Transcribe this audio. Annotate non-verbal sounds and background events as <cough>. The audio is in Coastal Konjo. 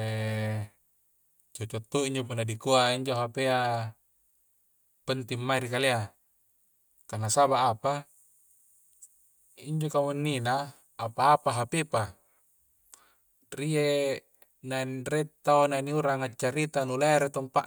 <hesitation> cocokto injo punna dikuai injo hapea penting mange ri kalea kah nasaba apa injo kammunina apa-apa hapepa rie nandre'taua na ni di urang accarita nu lere tampanna